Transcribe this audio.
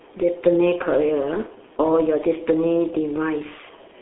destiny career ah or your destiny demise